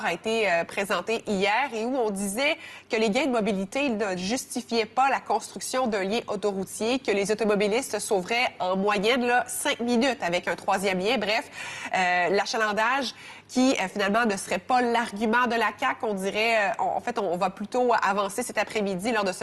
a été présenté hier et où on disait que les gains de mobilité ne justifiaient pas la construction d'un lien autoroutier que les automobilistes sauveraient en moyenne de là, cinq minutes avec un troisième lien. Bref, euh, l'achalandage qui euh, finalement ne serait pas l'argument de la CAQ. On dirait, euh, en fait, on, va plutôt avancer cet après-midi lors de ce